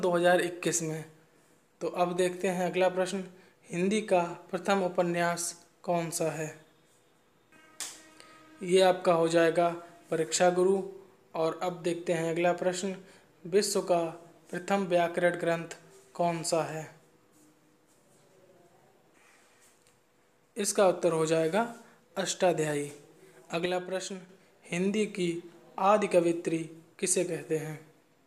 2021 में तो अब देखते हैं अगला प्रश्न हिंदी का प्रथम उपन्यास कौन सा है ये आपका हो जाएगा परीक्षा गुरु और अब देखते हैं अगला प्रश्न विश्व का प्रथम व्याकरण ग्रंथ कौन सा है इसका उत्तर हो जाएगा अष्टाध्यायी अगला प्रश्न हिंदी की आदि कवित्री किसे कहते हैं